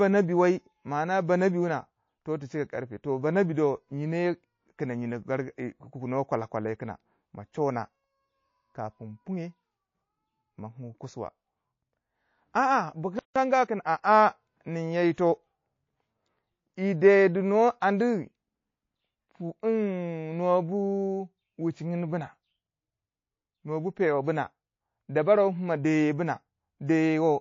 ba nabi wai ma ana banabi wuna to tu chika karfe toh banabi do nimuwi kina nyino ku nuwa kwala kwala yo kina ma chona kafun punye ma kingi kusuwa a a bukanga kun aa ninyo yito yi de du nuwo andi pu n nuwa bu chin bina, nuwo bu pewa buna dabara wu pina deyu bina deyu yo